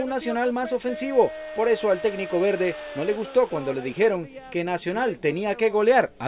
un Nacional más ofensivo. Por eso al técnico verde no le gustó cuando le dijeron que Nacional tenía que golear a